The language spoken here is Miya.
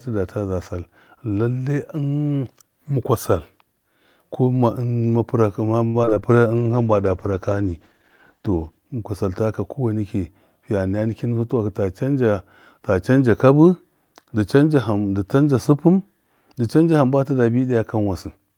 tidata za sal, lallai mukwa sal kɔma- parakɨ hamba da pira hamba da pira kani, tɔ mukwa sal takaka kɔwanne ki fiya naya nɨkɨn musu tuwahɨ ta canda ta canda kabɨ dɨ sɨ, wɨndɨ canda hamba tɨdabɨ ɗɨya kanwasɨ